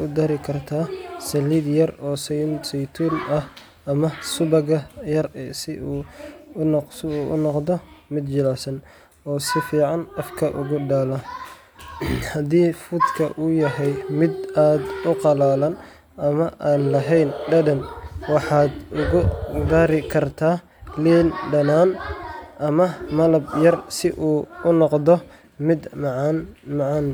dari kartaa salid seitun ah ama suwaga yar ee si u unoqdo miid jilacsan oo si fican afka ogu dalo hadii fudka u yahay miid aad u qalalan ama a lahen dadan waxaa lagu dari kartaa lin danan ama malab yar si u unoqdo miid macan